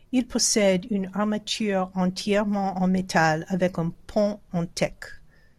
Il possède une armature entièrement en métal avec un pont en teck.